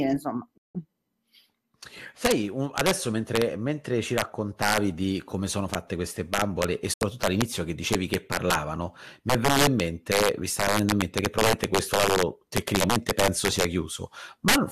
insomma. Sai, adesso mentre, mentre, ci raccontavi di come sono fatte queste bambole e soprattutto all'inizio che dicevi che parlavano, mi è venuto in mente, mi stava venendo in mente che probabilmente questo lavoro tecnicamente penso sia chiuso, ma